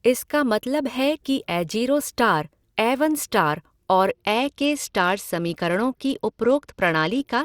इसका मतलब है कि ऐजीरो स्टार, ऐवन स्टार और ऐ के स्टार समीकरणों की उपरोक्त प्रणाली का